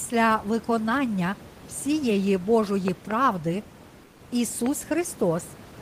Після виконання всієї Божої правди, Ісус Христос